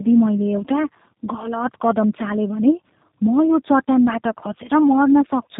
यदि मैले एउटा गलत कदम चालेँ भने, म यो चट्टानबाट खसेर मर्न सक्छु।